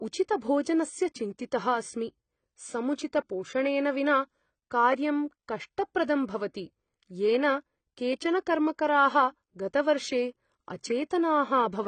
उचितभोजनस्य चिन्तितः अस्मि। समुचितपोषणेन विना कार्यं कष्टप्रदं भवति, येन केचन कर्मकराः गतवर्षे अचेतनाः अभवन्।